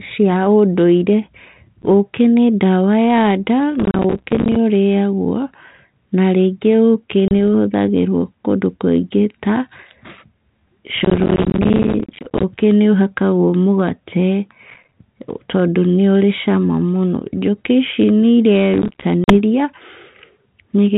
cia ũndũire. Ũkĩ nĩ ndawa ya nda na ũkĩ nĩ ũrĩagwo. Na rĩngĩ ũkĩ nĩ ũhũthagĩrwo kũndũ kũingĩ ta cũrũ-inĩ, ũkĩ nĩ ũhakagwo mũgate tondũ nĩ ũrĩ cama mũno. Njũkĩ ici nĩ ireerutanĩria